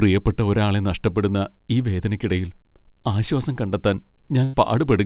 പ്രിയപ്പെട്ട ഒരാളെ നഷ്ടപ്പെടുന്ന ഈ വേദനയ്ക്കിടയിൽ ആശ്വാസം കണ്ടെത്താൻ ഞാൻ പാടുപെടുകയാണ്.